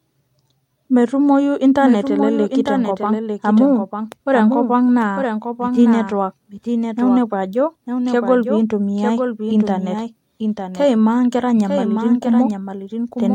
metumoyu internet teleleki tenkop ang au ore enkop ang nemitii network .neeku inepu ajo keimaa nkera nyamlitin kumok,